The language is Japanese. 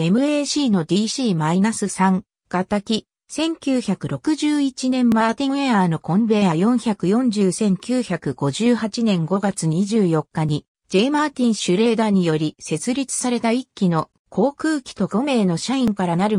MAC の DC-3 型機。1961年マーティンエアーのコンベア4401958年5月24日に J. マーティン・シュレーダーにより設立された1機の航空機と5名の社員からなる